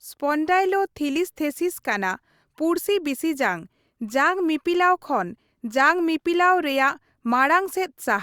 spondylolisthesis ᱠᱟᱱᱟ ᱯᱩᱲᱥᱤ ᱵᱤᱥᱤᱡᱟᱝ ᱡᱟᱝᱢᱤᱯᱤᱞᱟᱹᱣ ᱠᱷᱚᱱ ᱡᱟᱝᱢᱤᱯᱤᱞᱟᱹᱣ ᱨᱮᱭᱟᱜ ᱢᱟᱲᱟᱝ ᱥᱮᱫ ᱥᱟᱦᱟ